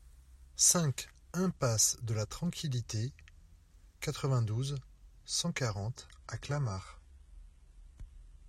cinq impasse de la Tranquilité, quatre-vingt-douze, cent quarante à Clamart